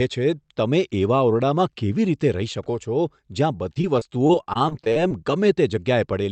કહે છે, તમે એવા ઓરડામાં કેવી રીતે રહી શકો છો, જ્યાં બધી વસ્તુઓ આમતેમ ગમે તે જગ્યાએ પડેલી